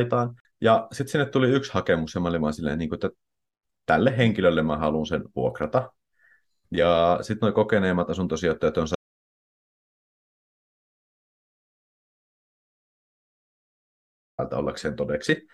laitaan. Ja sitten sinne tuli yksi hakemus, ja mä olin vaan silleen, niin kuin, että tälle henkilölle mä haluan sen vuokrata. Ja sitten noin kokeneemmat asuntosijoittajat on sanonut, hyvältä ollakseen todeksi,